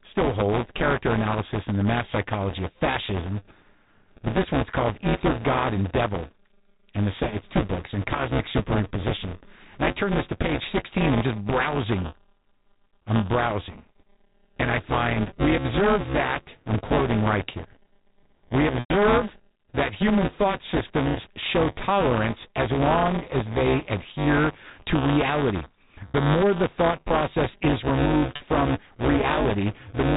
still hold character analysis and the mass psychology of fascism. But this one's called Ether, God, and Devil. And the set, it's two books and Cosmic Superimposition. And I turn this to page 16. I'm just browsing. I'm browsing. And I find we observe that, I'm quoting Reich here. We observe that human thought systems show tolerance as long as they adhere to reality the more the thought process is removed from reality, the